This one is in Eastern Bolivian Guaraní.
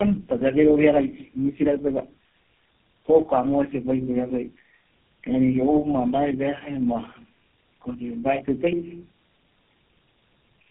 täta yayeroviarai misirai pegua jokua amovecepe oiko yande erei ouma mbae yae jaema ko yepe mbaetitei